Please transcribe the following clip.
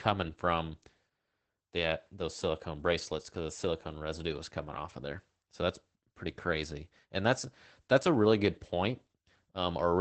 coming from that uh, those silicone bracelets because the silicone residue was coming off of there. So that's pretty crazy, and that's that's a really good point um, or a